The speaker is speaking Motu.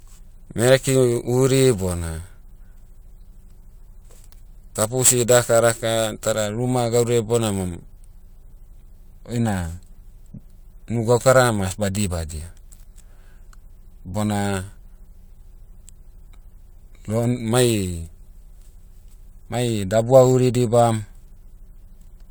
mereki huri bona, kapusi daka daka tada ruma gaudia ibona mom- oina, unu gaukara mas badibadia. Bona, mai- mai dabua huri dibam,